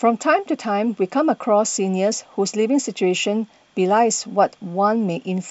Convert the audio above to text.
from time to time we come across seniors whose living situation belies what one may infer